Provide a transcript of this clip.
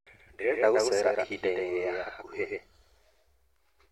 Ndĩrenda gũthiĩ gũcera ihindainĩ rĩ hakuhĩ